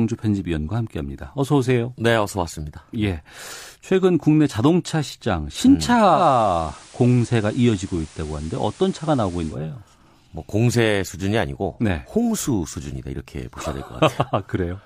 편집위원과 함께합니다. 어서 오세요. 네, 어서 왔습니다. 예, 최근 국내 자동차 시장 신차 음. 공세가 이어지고 있다고 하는데 어떤 차가 나오고 있는 거예요? 뭐 공세 수준이 아니고 네. 홍수 수준이다 이렇게 보셔야 될 것 같아요. 아, 그래요?